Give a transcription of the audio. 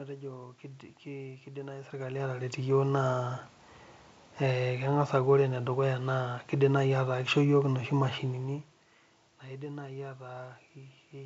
kidim nai serkali ataret iyok naa ee kengasa aaku ore enedukuya na kisho yiok noshi mashinini naitamanaa